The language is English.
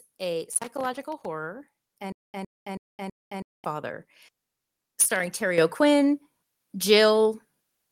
a psychological horror, and Stepfather, starring Terry O'Quinn, Jill